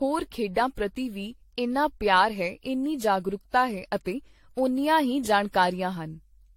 ਹੋਰ ਖੇਡਾਂ ਪ੍ਰਤੀ ਵੀ ਇੰਨਾ ਪਿਆਰ ਹੈ, ਇੰਨੀ ਜਾਗਰੂਕਤਾ ਹੈ ਅਤੇ ਉੰਨੀਆਂ ਹੀ ਜਾਣਕਾਰੀਆਂ ਹਨ।